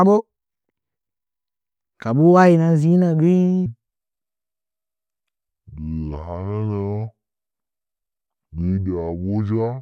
bo kambu waina dzinə go dɨ hanə nə’ə gi dɨ abuja